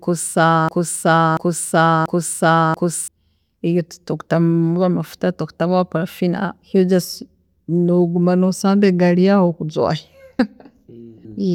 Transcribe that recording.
iyo titukuteekamu mafuta, titukuteekamu oba parafini, iyo just noguma nosamba egaari yaawe ahokujwaahira.